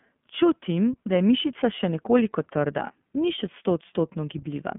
Čutim, da je mišica še nekoliko trda, ni še stoodstotno gibljiva.